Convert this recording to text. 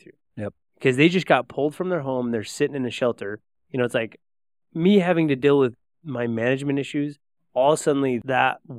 through. Yep. Because they just got pulled from their home. They're sitting in a shelter. You know, it's like me having to deal with my management issues. All suddenly, that